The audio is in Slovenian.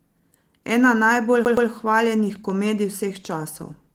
Ena najbolj hvaljenih komedij vseh časov!